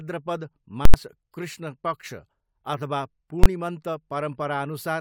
भाद्रपद मास कृष्ण पक्ष अथवा पूर्णिमन्त परम्परा अनुसार